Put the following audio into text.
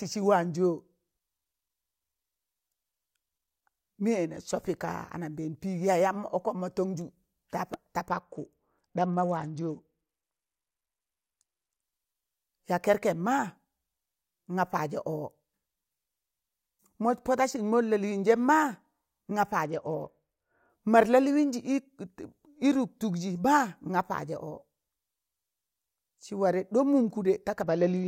sị warẹn zọ, mịyẹ ne sọpị kaa anambẹẹn pịk yayam mọ ọkọm mọ tọnzụ ta pakkụ, ɗam ma waan zọ, ya kẹrkẹbẹ ma ngaa paazẹ ọọ, mọs pọdasị sị mọn lalịịnzẹm ma, ngaa paazẹ ọọ mar lalịịnzị ị rụktụkzị ma, naa paazẹ ọọ sị warẹ ɗob mụm kụdẹ ta kaba la